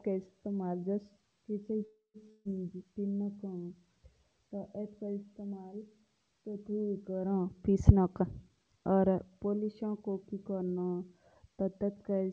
के दर